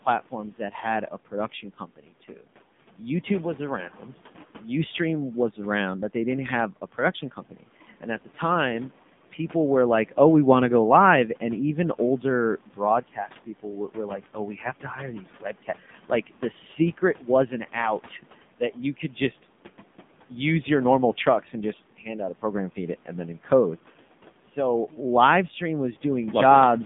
platforms that had a production company, too. YouTube was around, Ustream was around, but they didn't have a production company. And at the time, people were like, "Oh, we want to go live," and even older broadcast people were, were like, "Oh, we have to hire these webcast." Like the secret wasn't out that you could just use your normal trucks and just hand out a program feed it and then encode. So hmm. Livestream was doing jobs,